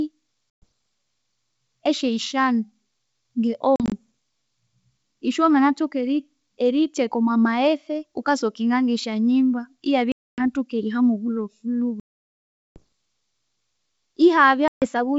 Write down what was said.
esyesyanu nge omo isyu wanginathoka eri- eritheka omwamaghetse wukasoakinga ngesyangyimba iyabya yanginathoka eriha mwoburofu lhuba. Ihabya esabuni